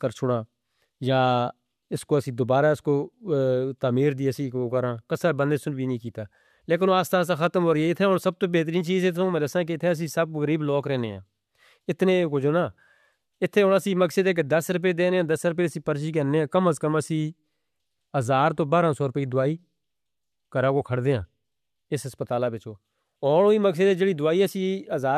کر چھوڑنا یا اس کو اسی دوبارہ اس کو تعمیر دیسی کو کرانا، قصہ بندے سن بھی نہیں کیتا۔ لیکن وہ آستا آستا ختم ہو رہی ہے، یہاں سب تو بہترین چیز ہے، میں دسوں کہ یہاں سب غریب لوگ رہنے ہیں۔ اتنے کچھ نا، اتھے انہوں نے مقصدے کہ دس روپئے دینے ہیں، دس روپئے سے پرچی کرنی ہیں، کم از کم اسی ہزار تو باران سو روپئے دوائی کراوہ کھردے ہیں اس اسپطالہ بچو۔ اور وہی مقصدے جڑی دوائی اسی ہزار